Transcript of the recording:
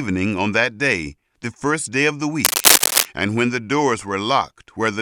evening on that day, the first day of the week, and when the doors were locked where the